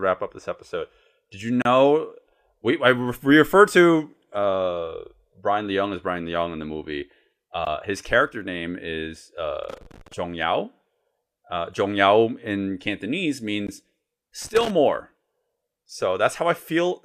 wrap up this episode. Did you know we I we refer to uh, Brian Leung as Brian Leung in the movie. Uh, his character name is uh, Zhong Yao. Uh, Zhong Yao in Cantonese means still more. So that's how I feel.